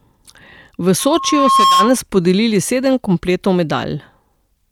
V Sočiju so danes podelili sedem kompletov medalj.